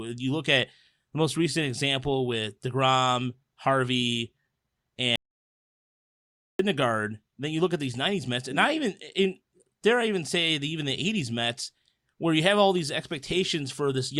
You look at the most recent example with Degrom, Harvey, and Syndergaard. Then you look at these '90s Mets, and I even in dare I even say the even the '80s Mets, where you have all these expectations for this